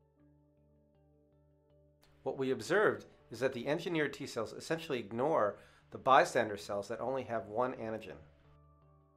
What we observed is that the engineered T cells essentially ignore the bystander cells that only have one antigen.